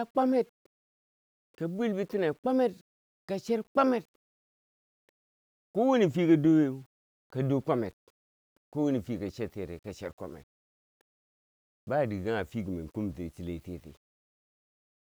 kwamer! ka bwel bitine kwamer! ka cher kwamer kowanne fiye ka do weu ka dow kwa mer, kowanne fiya ka chertiyeri ka cher kwamer, ba dike kanghe a fikumen kumta chile ti yeti